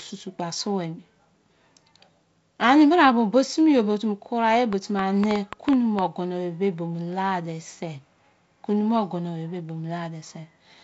osusu kpa emu suwei emi. ani bra bo, bo timi too kirai bo timi ane kunu mo agono-owei bo me lade bo se,